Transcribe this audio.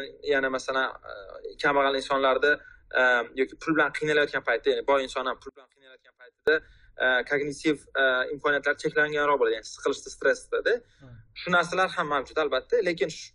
yana masalan e, kambag'al insonlarda e, yoki pul bilan qiynalayotgan paytda ya'ni boy inson ham pul bilan qiynalayotgan paytida e, kognitiv imkoniyatlar cheklanganroq bo'ladi ya'ni siqilishda stressdada hmm. shu narsalar ham mavjud albatta lekin